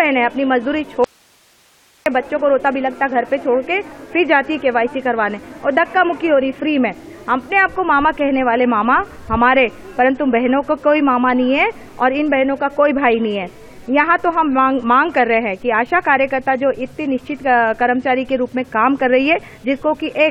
बहनें अपनी मजदूरी छोड़ बच्चों को रोता भी लगता घर पर छोड़ के फिर जाती है के करवाने और धक्का की हो रही फ्री में अपने आप को मामा कहने वाले मामा हमारे परंतु बहनों का को कोई मामा नहीं है और इन बहनों का कोई भाई नहीं है यहाँ तो हम मांग मांग कर रहे हैं कि आशा कार्यकर्ता जो इतनी निश्चित कर्मचारी के रूप में काम कर रही है जिसको कि